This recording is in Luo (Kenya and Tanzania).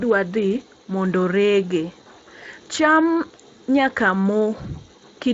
odwa dhi mondo orege. Cham nyaka moo